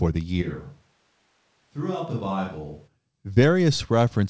the year. Throughout the Bible, various references